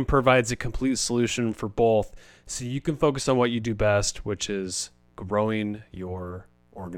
provides a complete solution for both so you can focus on what you do best, which is growing your